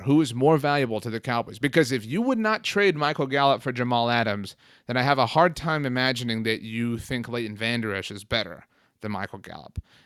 Who is more valuable to the Cowboys? Because if you would not trade Michael Gallup for Jamal Adams, then I have a hard time imagining that you think Leighton Vander Esch is better than Michael Gallup.